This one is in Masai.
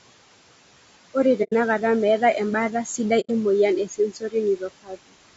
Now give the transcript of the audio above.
Ore tenakata metae embata sidai emoyian e sensory neuropathy.